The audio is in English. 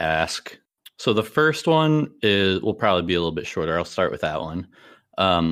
ask. So the first one is will probably be a little bit shorter. I'll start with that one. Um,